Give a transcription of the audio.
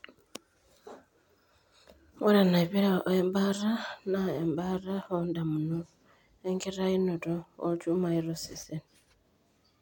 Ore enaipira oembaata naa embaata oondamunot enkitainoto oolchumai tosesen.